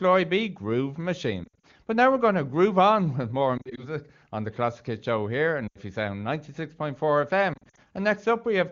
Chloe B Groove Machine. But now we're going to groove on with more music on the Classic Hits Show here in Liffey Sound 96.4 FM. And next up, we have